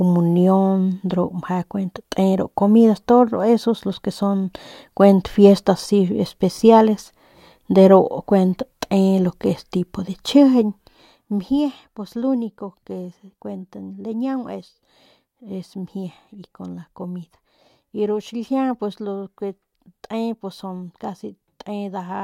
comunion de ru meje kuent te ru comidas todo esos los que son kuent fiestas asi espesiales de ru kuent te de ru que es tipo de chjijiñ mjie pues lo unico que kuent lañiaun es mjie y con la comida y ru xiljia de lo que te te casi ndaja